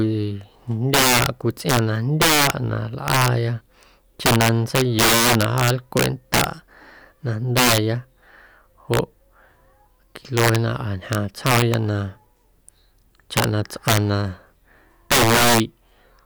cwii jndyaaꞌ cwii tsꞌiaaⁿ na jndyaaꞌ na lꞌaaya chaꞌ na nntseiyo̱o̱ꞌnaꞌ jaa nlcweꞌndaꞌ na jnda̱a̱ya joꞌ quiluenaꞌa ñjaaⁿ tsjoomya na chaꞌ na tsꞌaⁿ na teiwiiꞌ